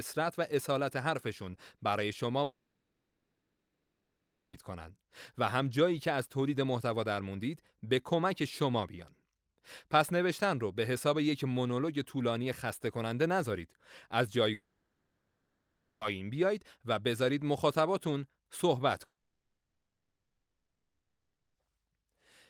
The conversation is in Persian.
کسرت و اصالت حرفشون برای شما کنن و هم جایی که از تولید محتوا در موندید به کمک شما بیان پس نوشتن رو به حساب یک مونولوگ طولانی خسته کننده نذارید. از جایگاه پایین بیایید و بذارید مخاطباتون صحبت